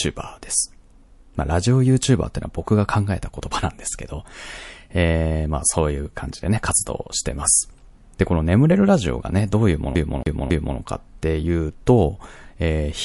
YouTuber です。まあ、ラジオ YouTuber ってのは僕が考えた言葉なんですけど、えー、まあそういう感じでね、活動してます。で、この眠れるラジオがね、どういうものかっていうと、えー、ヒ